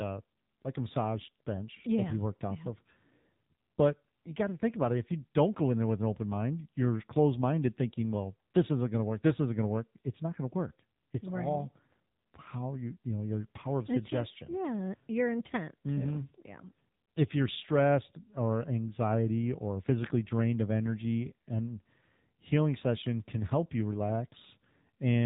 a like a massage bench yeah. that he worked off yeah. of. But you got to think about it. If you don't go in there with an open mind, you're closed minded thinking, well, this isn't going to work. This isn't going to work. It's not going to work. It's right. all how you you know your power of it's suggestion. Your, yeah, your intent too. Mm-hmm. Yeah. If you're stressed or anxiety or physically drained of energy, and healing session can help you relax and